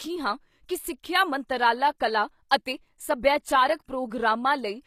ਹਾਂ ਕੀ ਸਿੱਖਿਆ ਮੰਤਰਾਲਾ ਕਲਾ ਅਤੇ ਸਭਿਆਚਾਰਕ ਪ੍ਰੋਗਰਾਮਾਂ ਲਈ